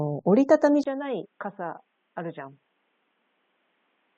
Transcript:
の、折りたたみじゃない傘あるじゃん。